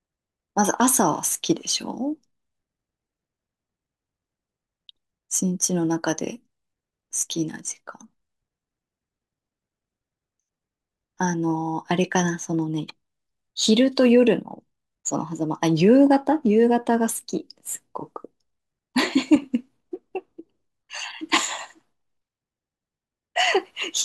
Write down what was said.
まず朝は好きでしょ一日の中で好きな時間。あの、あれかな、そのね、昼と夜の、その狭間、あ、夕方夕方が好き、すっごく。